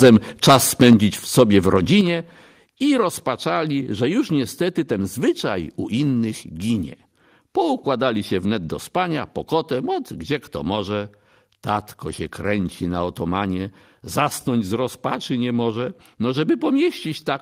czas spędzić w sobie w rodzinie i rozpaczali, że już niestety ten zwyczaj u innych ginie. Poukładali się wnet do spania, pokotem, od gdzie kto może – Tatko się kręci na otomanie, zasnąć z rozpaczy nie może. No żeby pomieścić taką